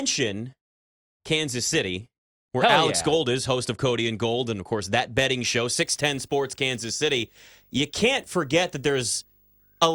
mention Kansas City, where Hell Alex yeah. Gold is host of Cody and Gold, and of course that betting show, 610 Sports Kansas City, you can't forget that there's a